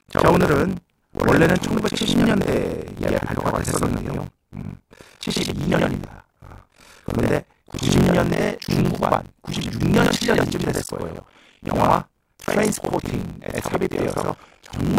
자 오늘은 원래는 1970년대에 발표가 됐었는데요. 음, 72년입니다. 아, 그런데 90년대 중후반, 96년, 7년 이쯤 됐을 거예요. 영화 트레인스포팅에 삽입되어서 정말